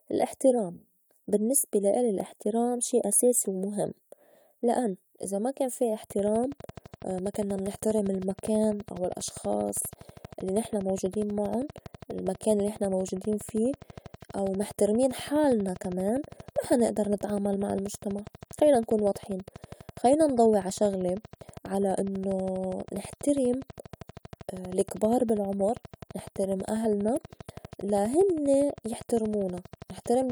الإحترام بالنّسبة لا إلي الإحترام شي أساسي ومُهم لأن إذا ما كان في إحترام ما كنّا منحترم المكان أو الأشخاص الّي نحن موجودين معُن المكان الّي نحن موجودين في أو محترمين حالنا كمان ما حا نئدر نتعامل مع المُجتمع خلّينا نكون واضحين. خلّينا نضوّي عا شغلة على إنّو نحترم الكبار بالعمر، نحترم أهلنا لا هنّي يحترمونا، نحترم